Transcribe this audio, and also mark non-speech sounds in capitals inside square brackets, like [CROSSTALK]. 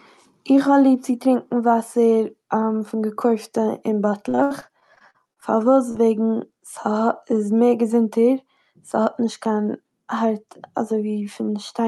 איך האב ליב צו טרונקן וואסער [HESITATION] פון געקויפטע אין באטלעך, פארוואס? וועגן ס'הא- ס'איז מער געזונטער, ס'האט נישט קיין הארט- אזוי ווי פון